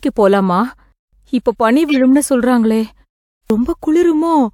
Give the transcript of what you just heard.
போலாமா? இப்ப பனி விழுமின்னு சொல்றாங்களே.... ரொம்ப குளிருமோ?